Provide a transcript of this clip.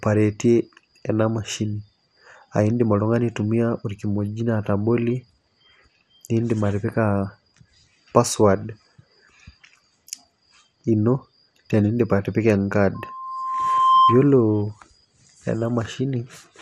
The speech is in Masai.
operate ena mashini.aa idim oltungani aitumia olkimojino atabolie, nidim atipika password ino tenidip atipika e card iyiolo ena mashini,